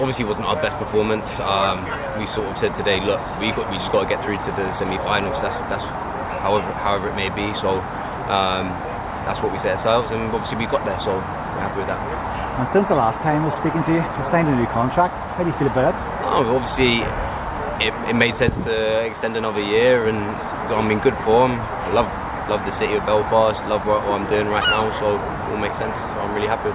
obviously wasn't our best performance. Um, we sort of said today, look, we got, we just got to get through to the semi-finals. That's that's however however it may be. So. Um, that's what we said ourselves, and obviously we got there, so we're happy with that. And since the last time we're speaking to you, you signed a new contract. How do you feel about it? No, obviously it, it made sense to extend another year, and I'm in good form. I love love the city of Belfast, love what I'm doing right now, so it all makes sense. So I'm really happy with